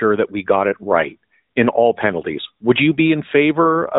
sure that we got it right in all penalties. Would you be in favor of